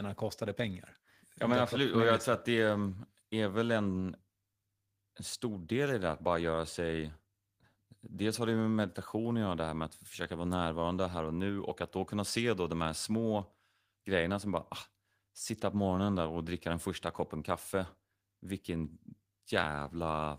kostade pengar. Ja men absolut, och jag tror att det mm, är väl en stor del i det att bara göra sig Dels har det med meditation att göra, det här med att försöka vara närvarande här och nu och att då kunna se då de här små grejerna som bara ah, sitta på morgonen där och dricka den första koppen kaffe. Vilken jävla